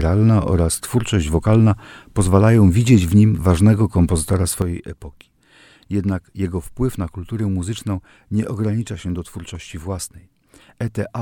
kameralna oraz twórczość wokalna pozwalają widzieć w nim ważnego kompozytora swojej epoki. Jednak jego wpływ na kulturę muzyczną nie ogranicza się do twórczości własnej. E.T.A.